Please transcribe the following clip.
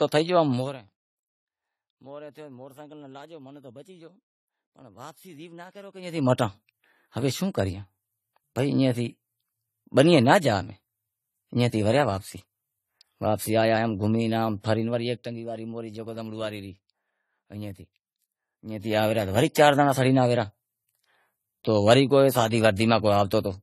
تھیو موہر زم تم کری مٹی گیو پر واپسی جیو ناں کہے مٹاں، ہوے شوں کراں بھئی ایئں تھی بنیئے ناں جاں، ایئں تھی واپسی آیا وری چار زنڑا سڑی آوی ریا تو وری سادی وردی میں کو آوتو ریو،